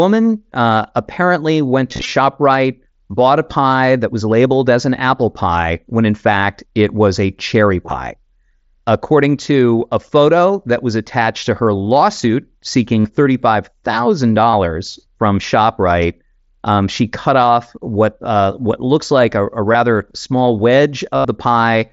woman uh, apparently went to ShopRite, bought a pie that was labeled as an apple pie when in fact it was a cherry pie. According to a photo that was attached to her lawsuit seeking $35,000 from ShopRite, um, she cut off what uh, what looks like a, a rather small wedge of the pie